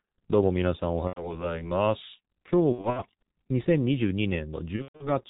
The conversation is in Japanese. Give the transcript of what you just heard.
どうも皆さんおはざいます。今日は2022年の10月